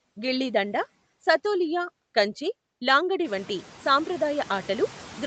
గిల్లీ డండా, సతోలియా, కంచె, లాంగడి వంటి సాంప్రదాయ ఆటలు